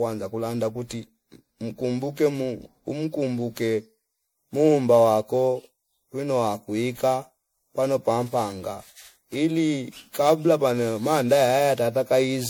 kwanza kula nda kuti mkumbuke Mungu umkumbuke muumba wako wino wa kuika pano pampapanga ili kabla pano manda ya tata kaiza